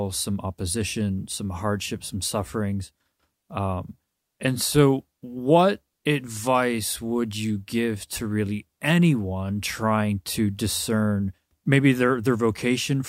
some opposition, some hardships, some sufferings. Um, and so, what advice would you give to really anyone trying to discern maybe their their vocation